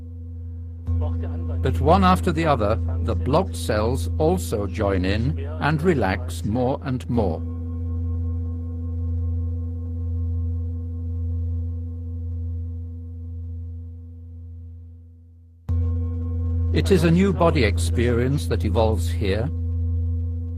but one after the other, the blocked cells also join in and relax more and more. It is a new body experience that evolves here,